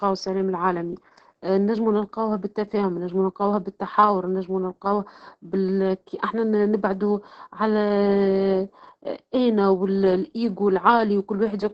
السلام العالمي، آآ النچم نلقاوه بالتفاهم نچم نلقاوه بالتحاور نچم نلقاوه بال كي إحنا نبعدو على أنا والأيجو العالي وكل واحد